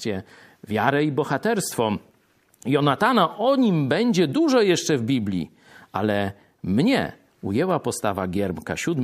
wiarę i bohaterstwo. Jonatana o nim będzie dużo jeszcze w Biblii, ale mnie ujęła postawa Giermka, siódmy